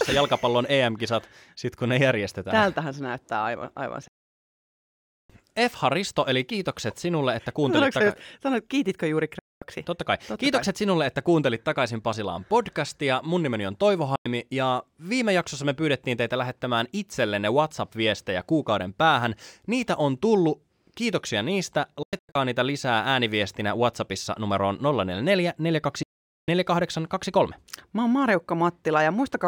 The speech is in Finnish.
jalkapallon EM-kisat sitten kun ne järjestetään. Tältähän se näyttää aivan, aivan F. Haristo, eli kiitokset sinulle, että kuuntelit takaisin. Sanoit, kiititkö juuri kreikaksi? Totta kai. Totta kiitokset kai. sinulle, että kuuntelit takaisin Pasilaan podcastia. Mun nimeni on Toivo Haimi, ja viime jaksossa me pyydettiin teitä lähettämään itsellenne WhatsApp-viestejä kuukauden päähän. Niitä on tullut Kiitoksia niistä. Laittakaa niitä lisää ääniviestinä WhatsAppissa numeroon 044 421 4823. Mä oon Marjukka Mattila ja muistakaa